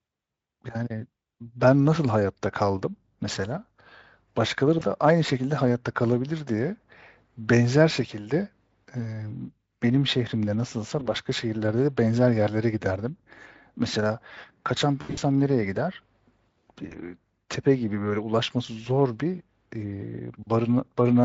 yani ben nasıl hayatta kaldım mesela başkaları da aynı şekilde hayatta kalabilir diye benzer şekilde e, benim şehrimde nasılsa başka şehirlerde de benzer yerlere giderdim. Mesela kaçan bir insan nereye gider? Bir tepe gibi böyle ulaşması zor bir e, barına, barınağa